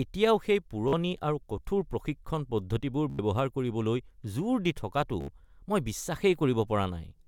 এতিয়াও সেই পুৰণি আৰু কঠোৰ প্ৰশিক্ষণ পদ্ধতিবোৰ ব্যৱহাৰ কৰিবলৈ জোৰ দি থকাটো মই বিশ্বাসেই কৰিব পৰা নাই!